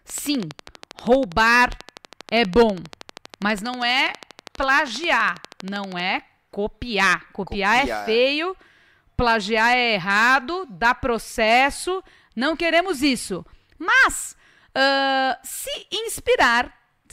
Sim, roubar é bom, mas não é plagiar, não é copiar. Copiar, é copiar. é feio, plagiar é errado, dá processo, não queremos isso. Mas uh, se inspirar,